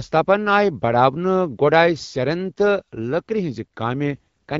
استوپن آیہِ بڑاونہٕ، گۅڈٕ آیہِ سیرٮ۪ن تہٕ لکرِ ہٕنٛز کامہِ